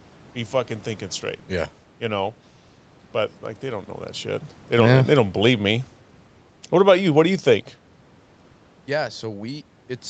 be fucking thinking straight. Yeah, you know. But like they don't know that shit. They don't. Yeah. They don't believe me. What about you? What do you think? Yeah, so we it's